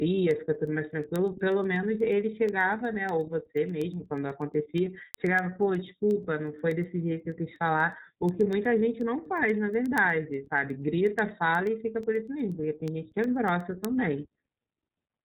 esfria, fica tudo mais tranquilo, pelo menos ele chegava, né? Ou você mesmo, quando acontecia, chegava, pô, desculpa, não foi desse jeito que eu quis falar. O que muita gente não faz, na verdade, sabe? Grita, fala e fica por isso mesmo, porque tem gente que é grossa também,